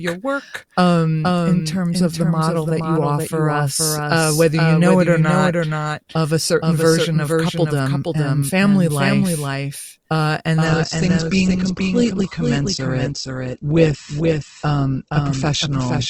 your work, um, in terms of the model that you offer us, uh, whether you know it or not, of a certain version of coupledom and family life, uh, and those things being completely commensurate with um, a professional